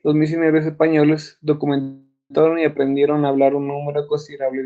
Los misioneros españoles documentaron y aprendieron a hablar un número considerable